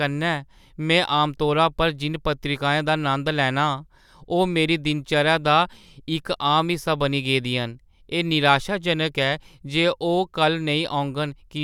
में आमतौरा पर जिʼनें पत्रिकाएं दा नंद लैन्ना आं ओह् मेरी दिन-चर्या दा इक आम हिस्सा बनी गेदियां न। एह् निराशाजनक ऐ जे ओह् कल्ल नेईं औङन की